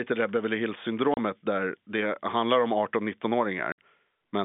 lite det där Beverly Hills-syndromet där det handlar om 18-19-åringar.